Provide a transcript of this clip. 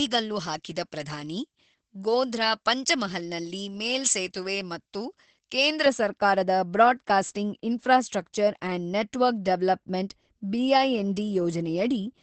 ಅಡಿಗಲ್ಲು ಹಾಕಿದ ಪ್ರಧಾನಿ ಗೋಧ್ರಾ, ಪಂಚಮಹಲ್ನಲ್ಲಿ ಮೇಲ್ಸೇತುವೆ ಮತ್ತು ಕೇಂದ್ರ ಸರ್ಕಾರದ broadcasting infrastructure and network development B I N D ಯೋಜನೆಯಡಿ,